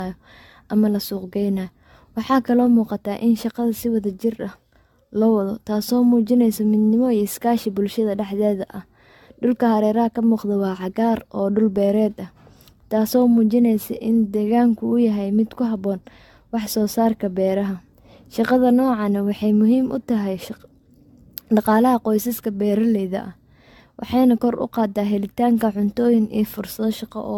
ama la suq geynayo, waxakalo muuqata in shaqada si wada jir ah loo wado taaso munineyso mid nima iyo is kaashi bulshada dhaxdeda ah .dhulka hareeraha kamuqdo waa cagaar oo dhul beered ah taaso mujineyso in deegganku uu yahay mid ku habon wax soo sarka beeraha, shaqadan nocan waxay muhiim utahay dhaqalaha qosaska beeraleyda ah, waxay na kor uqaada helitanga cuntoyin iyo fursado shaqa